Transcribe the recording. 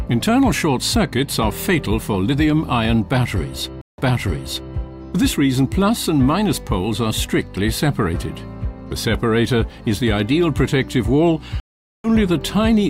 Internal short circuits are fatal for lithium-ion batteries. For this reason, plus and minus poles are strictly separated. The separator is the ideal protective wall, only the tiny